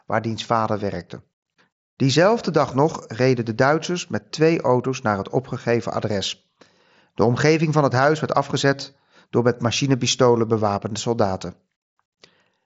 waar diens vader werkte. Diezelfde dag nog reden de Duitsers met twee auto's naar het opgegeven adres. De omgeving van het huis werd afgezet door met machinepistolen bewapende soldaten.